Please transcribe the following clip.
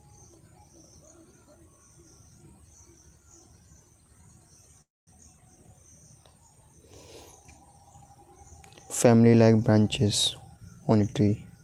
Family like branches on a tree.